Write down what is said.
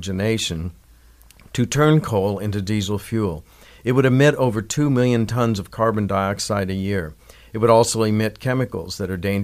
hydrogenation to turn coal into diesel fuel. It would emit over 2 million tons of carbon dioxide a year. It would also emit chemicals that are dangerous